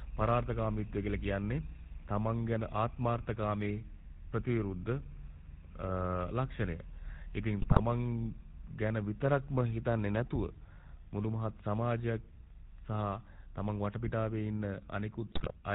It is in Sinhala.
පරාර්ථකාමීත්වය කියල කියන්නෙ තමන් ගැන ආත්මාර්ථකාමී ප්රතිවිරුද්ධ ලක්ෂණය. ඉතින් තමන් ගැන විතරක්ම හිතන්නේ නැතුව මුළු මහත් සමාජයක් සහ තමන් වටපිටාවේ ඉන්න අනෙකුත්